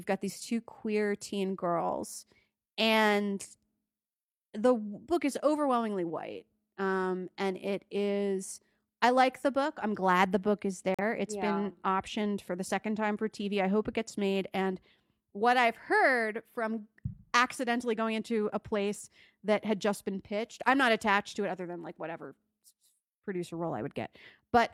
got these two queer teen girls, and the book is overwhelmingly white. Um, and it is, I like the book. I'm glad the book is there. It's yeah. been optioned for the second time for TV. I hope it gets made. And what I've heard from accidentally going into a place that had just been pitched, I'm not attached to it other than like whatever producer role I would get. But,